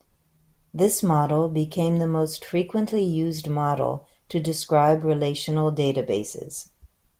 This model became the most frequently used model to describe relational databases.